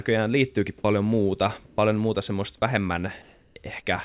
näköjään liittyykin paljon muuta, paljon muuta semmoista vähemmän ehkä